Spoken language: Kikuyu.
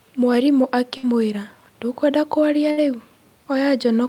Mwarimũ akĩmũĩra, "ndũkwenda kwaria reu? Oya njonoko